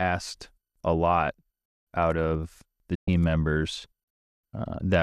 asked a lot out of the team members uh, that